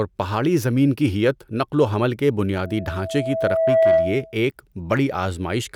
پہاڑی زمین کی ہیئت نقل و حمل کے بنیادی ڈھانچے کی ترقی کے لیے ایک بڑی آزمائش